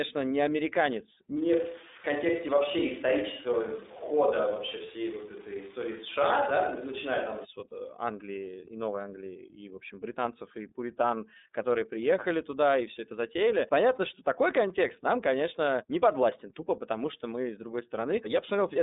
не американец, не в контексте вообще исторического хода вообще всей вот этой истории США, да, начиная там с вот э, Англии и Новой Англии, и, в общем, британцев и пуритан, которые приехали туда и все это затеяли. Понятно, что такой контекст нам, конечно, не подвластен, тупо потому что мы из другой стороны. Я посмотрел этот